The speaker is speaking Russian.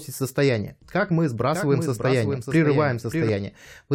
состояние. Как мы сбрасываем состояние? Прерываем состояние. В